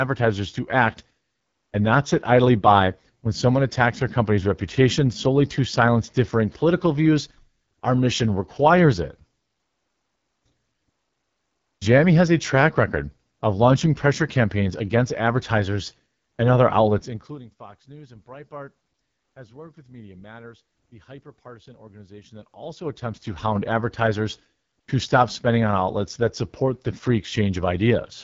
advertisers to act and not sit idly by when someone attacks our company's reputation solely to silence differing political views, our mission requires it. Jammy has a track record of launching pressure campaigns against advertisers and other outlets, including Fox News and Breitbart, has worked with Media Matters, the hyperpartisan organization that also attempts to hound advertisers to stop spending on outlets that support the free exchange of ideas.